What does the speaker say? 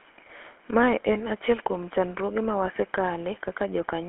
mae en achiel kuom chandruoge ma wasekale kaka jokanyo